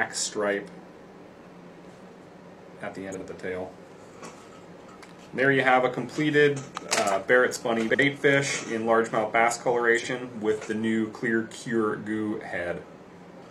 stripe at the end of the tail. And there you have a completed uh, Barrett's Bunny baitfish in largemouth bass coloration with the new Clear Cure Goo head.